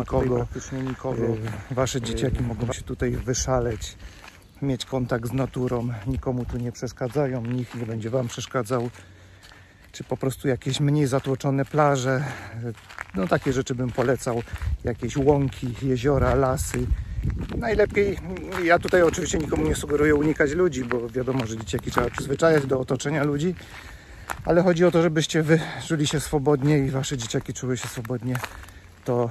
tutaj praktycznie nikogo. Y, wasze dzieciaki mogą się tutaj wyszaleć, mieć kontakt z naturą, nikomu tu nie przeszkadzają, nikt nie będzie Wam przeszkadzał czy po prostu jakieś mniej zatłoczone plaże. No takie rzeczy bym polecał, jakieś łąki, jeziora, lasy. Najlepiej, ja tutaj oczywiście nikomu nie sugeruję unikać ludzi, bo wiadomo, że dzieciaki trzeba przyzwyczajać do otoczenia ludzi, ale chodzi o to, żebyście wy czuli się swobodnie i wasze dzieciaki czuły się swobodnie. To